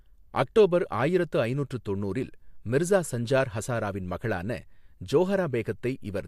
October ஆயிரத்து ஐநூற்று தொண்ணுற்றில் மிர்சா சஞ்சார் ஹசாராவின் மகளான ஜோஹரா பேகத்தை இவர்